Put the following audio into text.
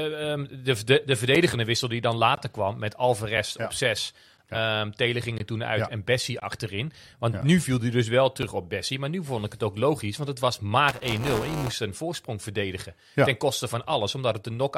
de, ehm, de, de, verdedigende wissel die dan later kwam met Alvarez op 6. Um, ehm, Telen gingen toen uit en Bessie achterin. Want nu viel hij dus wel terug op Bessie. Maar nu vond ik het ook logisch, want het was maar 1-0. En je moest een voorsprong verdedigen. Ten koste van alles, omdat het een knock-out